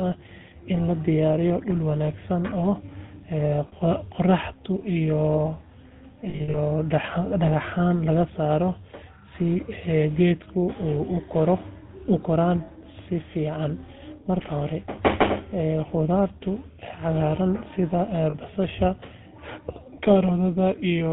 ah in la diyariyo dul wanagsan iyo qoradu iyo dagaxan lagasaro, marka hore qudharta cagaran sitha basasha iyo